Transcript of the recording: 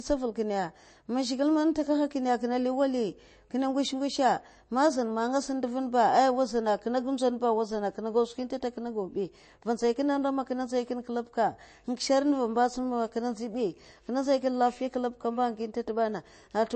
tsavul kinè man zhigilè takaha kinè kinè li wali kinne ngosh ngosha, amn zune man nasa nduvna ba ai wazana kuna gau nzon me wazana kinne gau skwi nte nta kata kinne gau bi, nva nzai kinne ara man kinne nzayi nkinne ka bi ka nkishar nduva amba sum man kinna nzyi bi, kinna nzey kinna lafiya kal kabi amba giu mba na ah